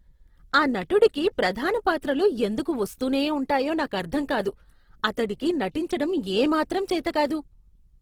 ఆ నటుడికి ప్రధాన పాత్రలు ఎందుకు వస్తూనే ఉంటాయో నాకర్థం కాదు. అతడికి నటించడం ఏమాత్రం చేత కాదు.